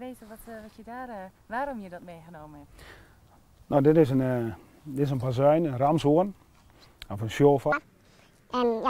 weten wat, eh, wat je daar, eh, waarom je dat meegenomen hebt. Nou, dit is een, uh, dit is een bazuin, een ramshoorn, of een shofar. En ja,